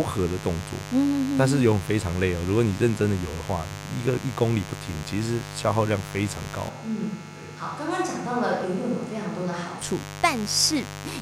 和的动作，嗯嗯。但是游泳非常累哦，如果你认真的游的话，一个一公里不停，其实消耗量非常高。嗯，对。好，刚刚讲到了游泳有非常多的好处，但是